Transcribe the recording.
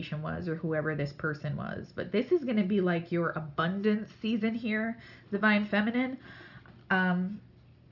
was or whoever this person was. But this is going to be like your abundance season here, Divine Feminine. Um,